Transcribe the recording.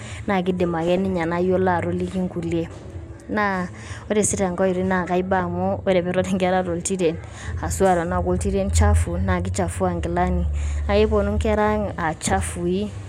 naa kidim ake ninye enayiolo atoliki nkulie. Naa ore sii tenkae oitoi naa kaiba amu ore pee etoni nkera to iltiren haswa tenaa koiltiren shafu naa kishafua nkilani. Naa keponu nkera ang aa chafui,